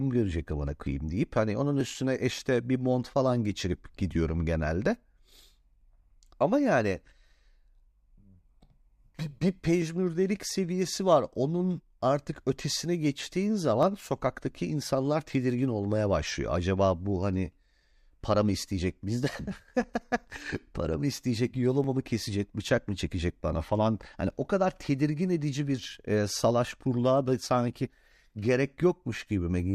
görecek amına kıyım deyip hani onun üstüne işte bir mont falan geçirip gidiyorum genelde. Ama yani bir, bir pejmürdelik seviyesi var. Onun artık ötesine geçtiğin zaman sokaktaki insanlar tedirgin olmaya başlıyor. Acaba bu hani para mı isteyecek bizden? para mı isteyecek, yolumu mu kesecek, bıçak mı çekecek bana falan. Hani o kadar tedirgin edici bir e, salaş kurluğa da sanki gerek yokmuş gibime